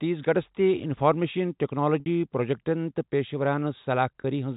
چٔھتیٖس گَڑھس تہِ information technology پرٛوجیٚکٹن تہٕ پیشہٕ وَرانہٕ صلاح کٲری ہِنٛز